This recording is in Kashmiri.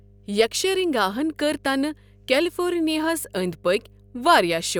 یكشرنگاہن کٔرۍ تنہٕ كیلفورنِیاہس أندۍ پٔكۍ وارِیاہ شو۔